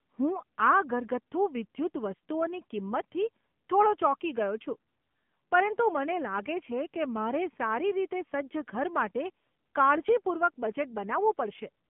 હું આ ઘરગથ્થુ વિદ્યુત વસ્તુઓની કિંમતથી થોડો ચોંકી ગયો છું, પરંતુ મને લાગે છે કે મારે સારી રીતે સજ્જ ઘર માટે કાળજીપૂર્વક બજેટ બનાવવું પડશે.